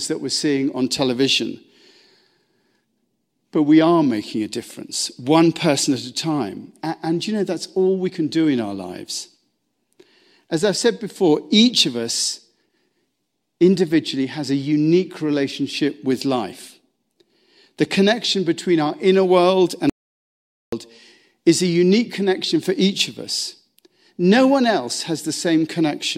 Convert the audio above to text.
that we're seeing on television, but we are making a difference, one person at a time. And you know, that's all we can do in our lives. As I've said before, each of us individually has a unique relationship with life. The connection between our inner world and world is a unique connection for each of us. No one else has the same connection.